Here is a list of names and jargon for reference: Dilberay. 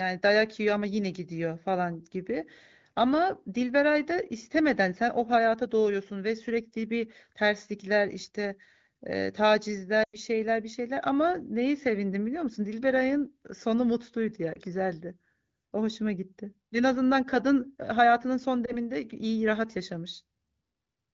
Yani dayak yiyor ama yine gidiyor falan gibi. Ama Dilberay da istemeden sen o hayata doğuyorsun ve sürekli bir terslikler işte e, tacizler şeyler bir şeyler ama neyi sevindim biliyor musun? Dilberay'ın sonu mutluydu ya güzeldi. O hoşuma gitti. En azından kadın e, hayatının son deminde iyi rahat yaşamış.